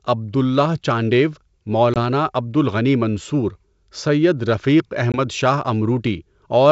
عبد اللہ چانڈیو، مولانا عبد الغنی منصور، سید رفیق احمد شاہ امروٹی اور